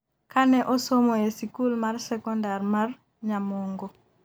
kane osomo e sikul mar sekondar mar Nyamongo